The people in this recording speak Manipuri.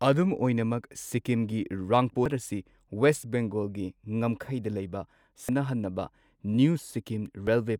ꯑꯗꯨꯝ ꯑꯣꯏꯅꯃꯛ, ꯁꯤꯛꯀꯤꯝꯒꯤ ꯔꯪꯄꯣ ꯑꯁꯤ ꯋꯦꯁꯠ ꯕꯦꯡꯒꯣꯜꯒꯤ ꯉꯝꯈꯩꯗ ꯂꯩꯕ ꯁꯦꯚꯣꯛꯀ ꯁꯝꯅꯍꯟꯅꯕ ꯅ꯭ꯌꯨ ꯁꯤꯛꯀꯤꯝ ꯔꯦꯜꯋꯦ